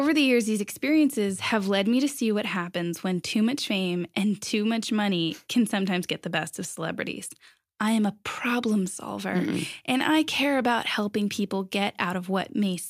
over the years, these experiences have led me to see what happens when too much fame and too much money can sometimes get the best of celebrities. I am a problem solver mm and I care about helping people get out of what may